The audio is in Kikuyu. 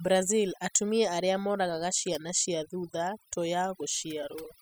Brazil: Atumia aria moragaga ciana cia thutha tu ya gũciarwo